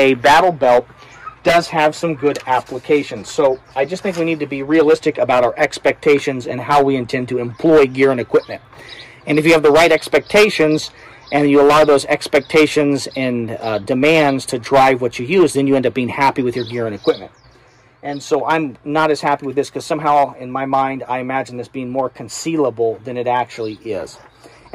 a battle belt does have some good applications. So I just think we need to be realistic about our expectations and how we intend to employ gear and equipment. And if you have the right expectations and you allow those expectations and uh, demands to drive what you use, then you end up being happy with your gear and equipment. And so I'm not as happy with this because somehow in my mind, I imagine this being more concealable than it actually is.